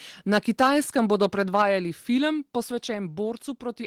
Na Kitajskem bodo predvajali film, posvečen borcu proti